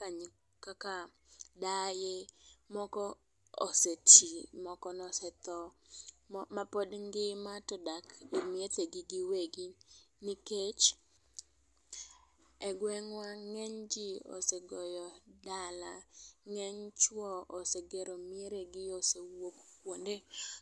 nyi kaka daye moko osetii, moko nosetho. Ma pod ngima todak e mieche gi giwegi nikech e gweng'wa ng'eny jii osegoyo dala. Ng'eny chwo osegero mieye gii ,osewuok kuonde